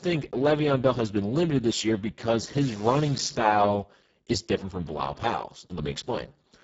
think Le'Veon Bell has been limited this year because his running style is different from Bilal Powell's. And let me explain.